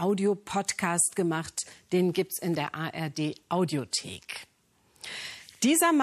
Audiopodcast gemacht. Den gibt es in der ARD Audiothek. Dieser